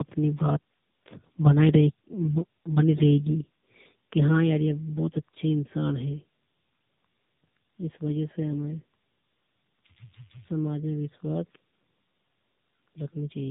अपनी बात बनी रहेंगी। की हा यार ये बहुत अच्छा इंसान हे ई वजह से हमें समाज में विश्वास रखना चाहिए।